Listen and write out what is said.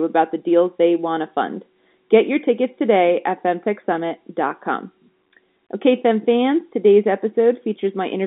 about the deals they want to fund. Get your tickets today at femtechsummit.com. Okay, Fem fans, today's episode features my